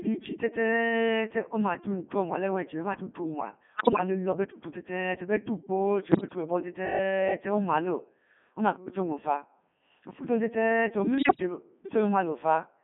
tuongtuong che be ma tuo tuo mual betuo ste ste ste oma kper bitchong ota omi le je